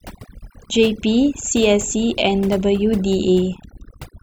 J P C S C and W D A